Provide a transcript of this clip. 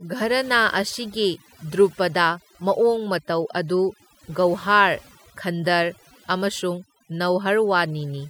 ꯘꯔꯥꯅꯥ ꯑꯁꯤꯒꯤ ꯙ꯭ꯔꯨꯄꯗ ꯃꯑꯣꯡ ꯃꯇꯧ ꯑꯗꯨ ꯒꯧꯍꯥꯔ, ꯈꯟꯗꯔ ꯑꯃꯁꯨꯡ ꯅꯧꯍꯔꯋꯥꯅꯤꯅꯤ꯫